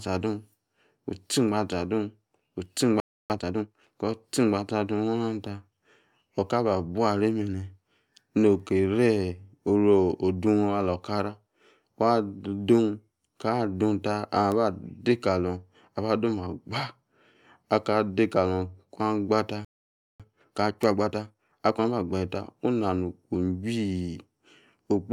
adun wa ti mgbache adum, wu ti mgbache, adung akoti ingbache adun wa ta otu ba bu arie bene, noki rie̱ oru odun alo okara. Oka adung ka dung ta, ade kalum aba lom agba, aka ade kalum ka chu agba ta kun agba gbaje ta, wu nani okpo chuii. Okpo